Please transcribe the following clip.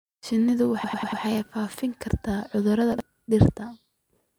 Shinnidu waxay faafin kartaa cudurrada dhirta.